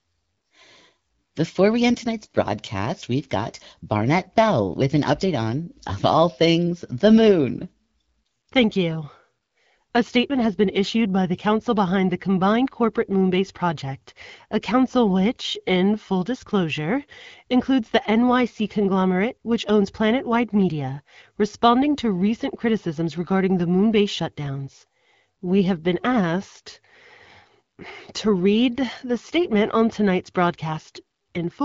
Before we end tonight's broadcast, we've got Barnett Bell with an update on, of all things, the moon. Thank you. A statement has been issued by the council behind the Combined Corporate Moonbase Project, a council which, in full disclosure, includes the NYC conglomerate which owns Planetwide Media, responding to recent criticisms regarding the moonbase shutdowns. We have been asked to read the statement on tonight's broadcast in